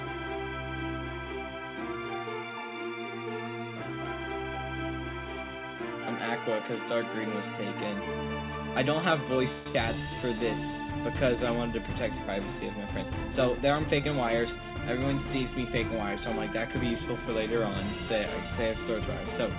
Aqua because Dark Green was taken. I don't have voice chats for this because I wanted to protect the privacy of my friends. So there I'm faking wires. Everyone sees me faking wires, so I'm like, that could be useful for later on. Say, I say I have storage wires. So